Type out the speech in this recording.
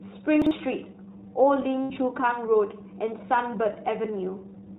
Spring Street Old Lim Chu Kang Road and Sunbird Avenue